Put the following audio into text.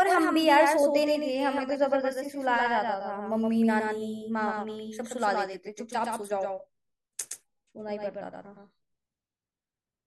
और हम भी यार सोते नहीं थे हमें तो जबरदस्ती सुलाया जाता था मम्मी नानी मामी सब सुला देते थे चुपचाप सो जाओ सोना ही पड़ता था